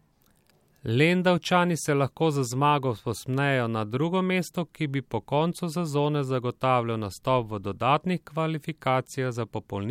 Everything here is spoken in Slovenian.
Lendavčani se lahko z zmago povzpnejo na drugo mesto, ki bi po koncu sezone zagotavljal nastop v dodatnih kvalifikacijah za popolnitev